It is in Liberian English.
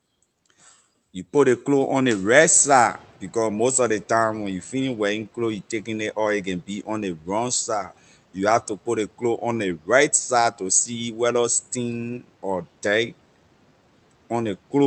you put ley clothes on the right side becor most sor ley time when you finish wearing clothes when you taking nay off it can be on the wrong side you have to put ley clothes on ley right side to see whether stain or dirt on ley